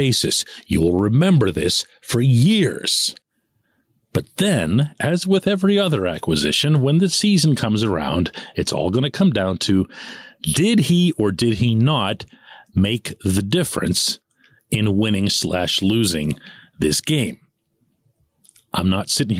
basis. You will remember this for years. But then, as with every other acquisition, when the season comes around, it's all going to come down to did he or did he not make the difference in winning slash losing this game? I'm not sitting